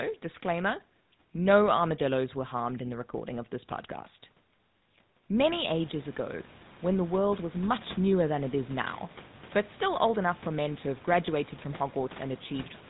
disclaimer no armadillos were harmed in the recording of this podcast. Many ages ago, when the world was much newer than it is now, but still old enough for men to have graduated from Hogwarts and achieved full